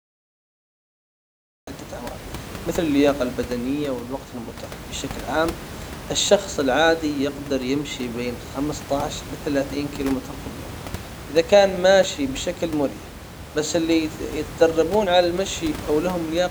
في عدة عوامل مثلًا اللياقة البدنية والوقت المتاح بشكل عام الشخص العادي يقدر يمشي بين خمسة عشر لثلاثين كيلو متر في اليوم اذا كان ماشي بشكل مريح بس اللي يتدربون على المشي او لهم لياقة